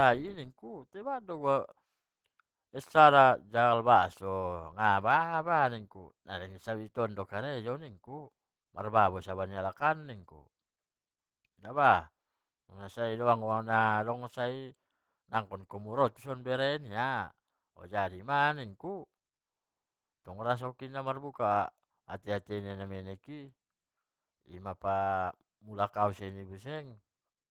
i nikku bahat do es sada arjagal bakso nikku lek na isawit kon do harejo marbabo di saba ni halak an nikku, inda bah leng sai do anggo nadong sai nakkon so ro amu tuson bere oh jadi ma nikku, dung adong rasokin marbuka ate-ate nia na menek i, ima pa mulak au sian i buseng,